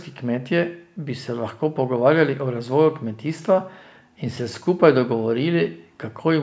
kmetje bi se lahko pogovarjali o razvoju kmetijstva in se skupaj dogovorili, kako jim